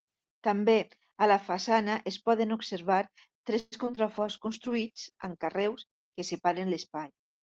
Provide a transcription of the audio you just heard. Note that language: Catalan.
També, a la façana es poden observar tres contraforts construïts, amb carreus, que separen l'espai.